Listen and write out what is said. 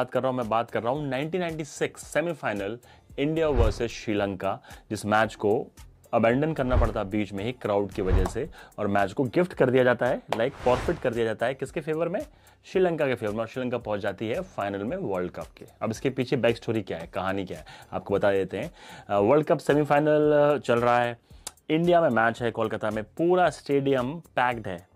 बात कर रहा हूँ मैं बात कर रहा हूँ 1996 सेमीफाइनल इंडिया वर्सेस श्रीलंका जिस मैच को अबेंडन करना पड़ता है बीच में ही क्राउड की वजह से और मैच को गिफ्ट कर दिया जाता है लाइक फॉरफिट कर दिया जाता है किसके फेवर में श्रीलंका के फेवर में और श्रीलंका पहुंच जाती है फाइनल में वर्ल्ड कप के अब इसके पीछे बैक स्टोरी क्या है कहानी क्या है आपको बता देते हैं वर्ल्ड कप सेमीफाइनल चल रहा है इंडिया में मैच है कोलकाता में पूरा स्टेडियम पैक्ड है